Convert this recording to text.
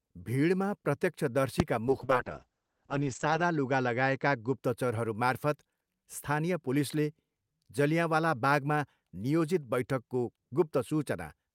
भिडमा प्रत्यक्षदर्शीका मुखबाट अनि सादा लुगा लगाएका गुप्तचरहरू मार्फत स्थानीय पुलिसले जलियाँवाला बागमा नियोजित बैठकको गुप्त सूचना